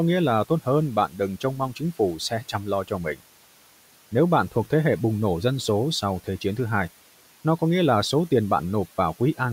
nghĩa là tốt hơn bạn đừng trông mong chính phủ sẽ chăm lo cho mình. Nếu bạn thuộc thế hệ bùng nổ dân số sau Thế chiến thứ hai, nó có nghĩa là số tiền bạn nộp vào quỹ an